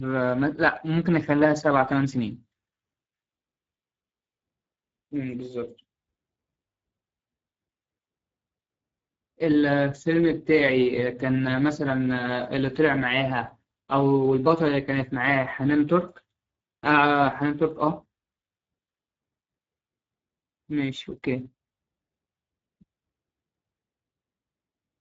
آه ما... لا ممكن اخليها سبع ثمان سنين امم بالظبط الفيلم بتاعي كان مثلا اللي طلع معاها او البطلة اللي كانت معاها حنان ترك آه حنان ترك اه ماشي اوكي